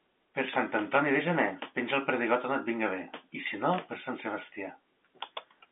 Per Sant Antoni de Gener, penja el perdigot on et vinga bé, i si no, per Sant Sebastià.